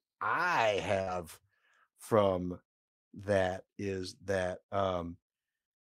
I have from that is that um,